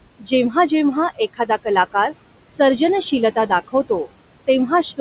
जेव्हा जेव्हा एखादा कलाकार सर्जनशीलता दाखवतो, तेव्हा